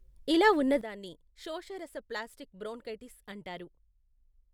ఇలా ఉన్నదాన్ని శోషరస ప్లాస్టిక్ బ్రోన్కైటిస్ అంటారు.